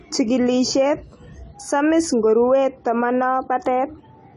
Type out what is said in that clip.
Chigilishet:Samis ngorue tomono patet